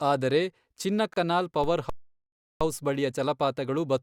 ಆದರೆ, Chinnakanal power house ಬಳಿಯ ಜಲಪಾತಗಳು